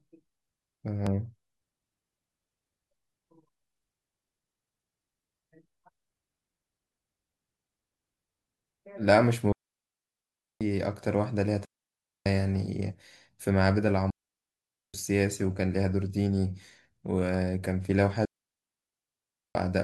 معاه؟ لا مش دي أكتر واحدة ليها يعني في معابد العمارنة سياسي وكان ليها دور ديني وكان في لوحات أعداء